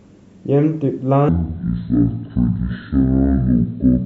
Yam Talam is a traditional local